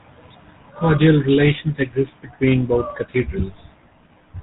Cordial relations exist between both cathedrals.